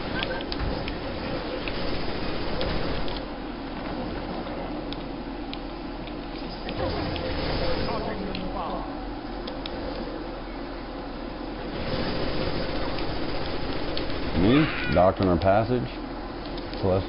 Me? Doctrine of Passage? Celeste.